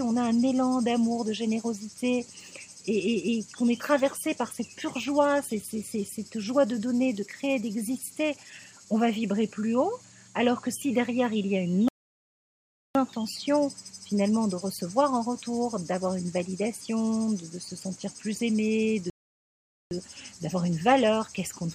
on a un élan d'amour, de générosité, et, qu'on est traversé par cette pure joie, cette, joie de donner, de créer, d'exister, on va vibrer plus haut. Alors que si derrière il y a une intention finalement de recevoir en retour, d'avoir une validation, de, se sentir plus aimé, d'avoir une valeur, qu'est-ce qu'on ne